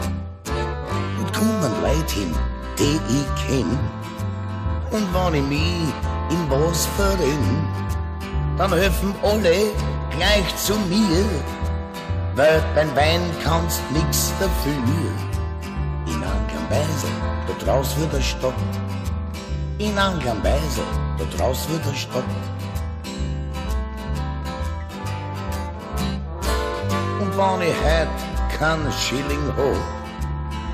Und kommen Leid hin, die ich kenn. Und wann ich mich in was verrenne dann helfen alle gleich zu mir, weil beim Wein kannst nix dafür. In Anklam Angernbeisel, da draus wird der Stock. In Anklam Angernbeisel, da draus wird der Stock. Und wenn ich heut keinen Schilling hab,